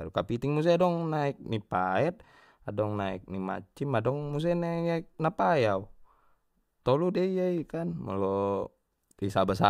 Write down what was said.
baru kapiting muse adong na aek ni paet adong na aek ni maccim adong muse na i aek na payau, tolu de ia kan molo i saba